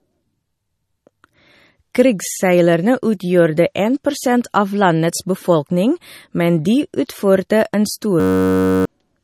Krigsseilerne utgjorde 1 % av landets befolkning, men de utførte en stordåd.